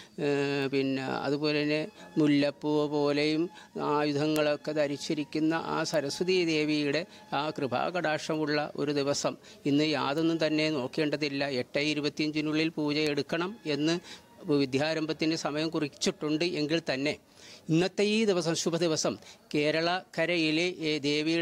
പിന്നെ അതുപോലെ തന്നെ മുല്ലപ്പൂവ് പോലെയും ആയുധങ്ങളൊക്കെ ധരിച്ചിരിക്കുന്ന ആ സരസ്വതി ദേവിയുടെ ആ കൃപാകടാക്ഷമുള്ള ഒരു ദിവസം ഇന്ന് യാതൊന്നും തന്നെ നോക്കേണ്ടതില്ല എട്ട് ഇരുപത്തിയഞ്ചിനുള്ളിൽ പൂജ എടുക്കണം എന്ന് വിദ്യാരംഭത്തിൻ്റെ സമയം കുറിച്ചിട്ടുണ്ട് എങ്കിൽ തന്നെ ഇന്നത്തെ ഈ ദിവസം ശുഭദിവസം കരയിലെ ദേവിയുടെ